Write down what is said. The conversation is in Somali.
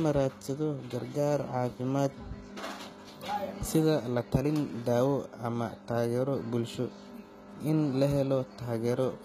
raadsado gargaar caafimaad sida latalin, daawo ama taageero bulsho. In la helo taageero